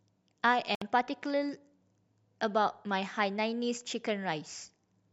I am particular about my hainanese chicken rice